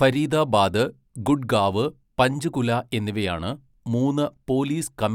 ഫരീദാബാദ്, ഗുഡ്ഗാവ്, പഞ്ച്കുല എന്നിവയാണ് മൂന്ന് പോലീസ്